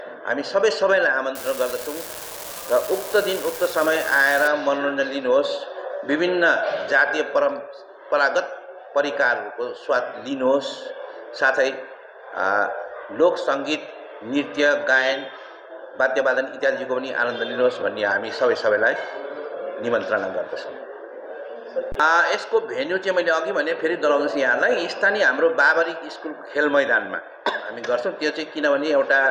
हामी सबै सबैलाई आमन्त्रण गर्दछौँ र उक्त दिन उक्त समय आएर मनोरञ्जन लिनुहोस् विभिन्न जातीय परम्परागत परिकारहरूको स्वाद लिनुहोस् साथै लोक सङ्गीत नृत्य गायन वाद्यवादन इत्यादिको पनि आनन्द लिनुहोस् भन्ने हामी सबै सबैलाई निमन्त्रणा गर्दछौँ यसको भेन्यू चाहिँ मैले अघि भने फेरि दोहोऱ्याउँछु यहाँलाई स्थानीय हाम्रो बाबरी स्कुल खेल मैदानमा हामी गर्छौँ त्यो चाहिँ किनभने एउटा